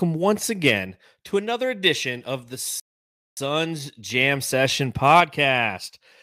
once again to another edition of the Suns Jam Session podcast.